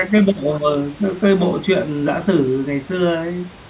các cái bộ các cái bộ truyện giã sử ngày xưa ấy